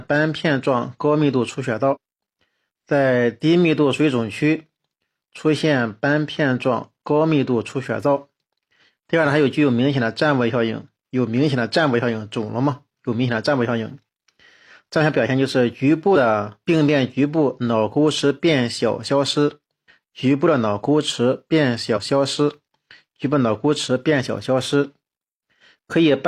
斑片状高密度出血灶，在低密度水肿区。出现斑片状高密度出血灶。第二呢，还有具有明显的占位效应，有明显的占位效应，肿了吗？有明显的占位效应。这些表现就是局部的病变，局部脑沟池变小消失，局部的脑沟池变小消失，局部脑沟池变小消失，可以